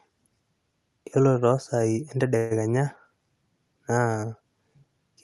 yiolo tosai entedekenya, na